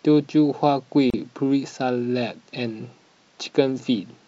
Teochew Huat Kueh Putri Salad and Chicken Feet